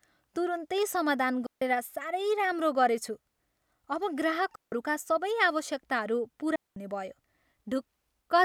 तुरुन्तै समाधान गरेर साह्रै राम्रो गरेछु। अब ग्राहकहरूका सबै आवश्यकताहरू पुरा हुने भयो। ढुक्क